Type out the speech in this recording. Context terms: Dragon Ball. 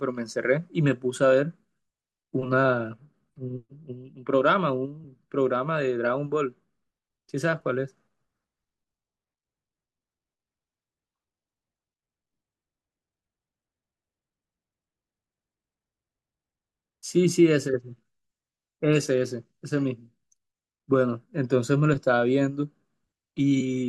pero me encerré y me puse a ver una, un, un- un programa, un programa de Dragon Ball. ¿Sí sabes cuál es? Sí, sí, ese, ese, ese, ese, ese mismo. Bueno, entonces me lo estaba viendo y